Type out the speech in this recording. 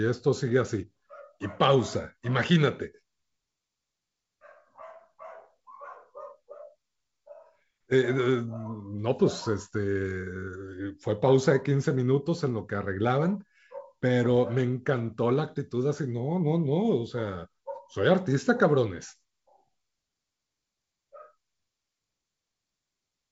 esto sigue así. Y pausa, imagínate. Eh, eh, no, pues este, fue pausa de 15 minutos en lo que arreglaban, pero me encantó la actitud así, no, no, no, o sea, soy artista, cabrones.